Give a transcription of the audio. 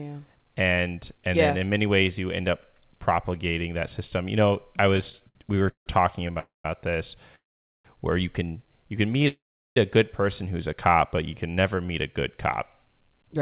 Yeah. And and yeah. then in many ways you end up propagating that system. You know, I was we were talking about this where you can you can meet a good person who's a cop, but you can never meet a good cop.